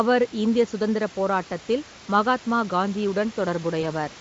அவர் இந்திய சுதந்திரப் போராட்டத்தில் மகாத்மா காந்தியுடன் தொடர்புடையவர்.